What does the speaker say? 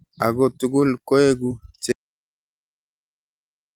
Ako tugul koeku